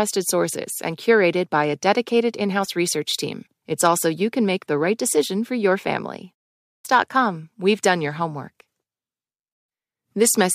trusted sources and curated by a dedicated in house research team. It's also you can make the right decision for your family. Homes.com, we've done your homework. This